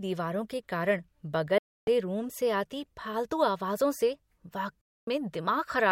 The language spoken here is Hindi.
दीवारों के कारण बगल वाले रूम से आती फालतू आवाजों से वाकई में दिमाग खराब